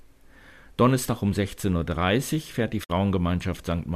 Donnerstag um 16.30 Uhr fährt die Frauengemeinschaft St.